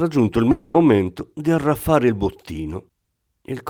giunto il momento di arraffare il bottino. Il